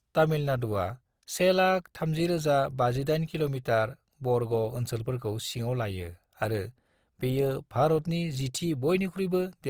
तामिलनाडुआ 130,058 किमी बर्ग ओनसोलफोरखौ सिङाव लायो आरो बेयो भारतनि जिथि बयनिख्रुयबो